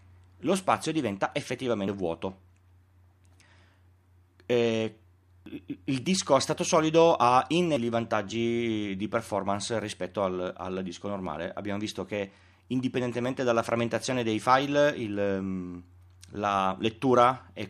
lo spazio diventa effettivamente vuoto. Eh, il disco a stato solido ha innegabili vantaggi di performance rispetto al, al disco normale. Abbiamo visto che indipendentemente dalla frammentazione dei file, il, mm, la lettura è